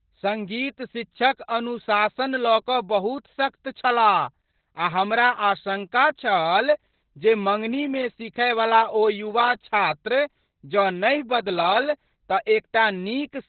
सङ्गीत शिक्षक अनुशासन लऽ कऽ बहुत सख्त छलाह आ हमरा आशङ्का छल जे मँगनीमे सीखयवला ओ युवा छात्र जँ नहि बदलल तँ एकटा नीक